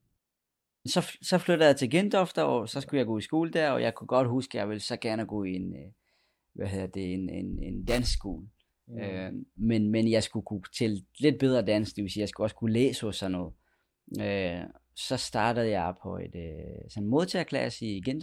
Så, så flyttede jeg til Gentofte, og så skulle jeg gå i skole der, og jeg kunne godt huske, at jeg ville så gerne gå i en, øh, hvad hedder det, en, en, en dansk skole. Mm. Øh, men, men jeg skulle kunne til lidt bedre dansk, det vil sige, jeg skulle også kunne læse og sådan noget. Øh, så startede jeg på et øh, sådan modtagerklasse i